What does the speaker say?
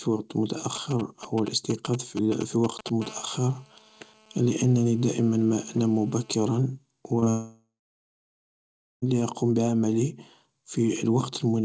في وقت متأخر او الإستيقاظ في وقت متأخر لأنني دائما ما أنام باكرا و لأقوم بعملي في الوقت